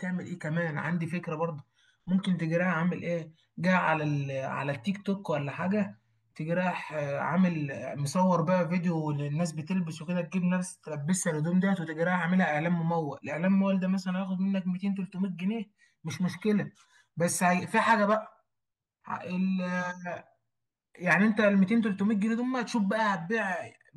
تعمل ايه كمان عندي فكره برضه ممكن تجراها عامل ايه جاي على ال... على التيك توك ولا حاجه تجراح آه، عامل مصور بقى فيديو للناس بتلبس وكده تجيب ناس تلبسها الهدوم ديت وتجراها عاملها اعلان ممول الاعلان الممول ده مثلا هياخد منك 200 300 جنيه مش مشكله بس هي... في حاجه بقى ال... يعني انت ال 200 300 جنيه دول ما تشوف بقى هتبيع